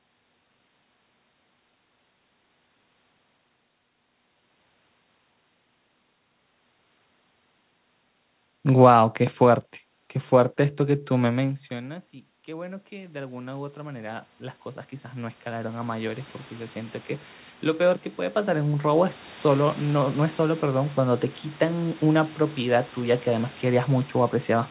Wow, qué fuerte, qué fuerte esto que tú me mencionas y qué bueno que de alguna u otra manera las cosas quizás no escalaron a mayores porque yo siento que lo peor que puede pasar en un robo es solo, no, no es solo, perdón, cuando te quitan una propiedad tuya que además querías mucho o apreciabas